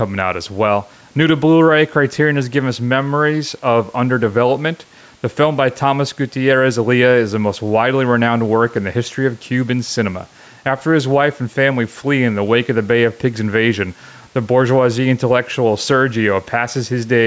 coming out as well. New to Blu ray, Criterion has given us memories of underdevelopment. The film by Thomas Gutierrez Alea is the most widely renowned work in the history of Cuban cinema. After his wife and family flee in the wake of the Bay of Pigs invasion, the bourgeoisie intellectual Sergio passes his days